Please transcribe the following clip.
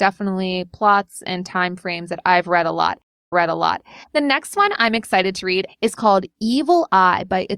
definitely plots and time frames that I've read a lot. The next one I'm excited to read is called Evil Eye by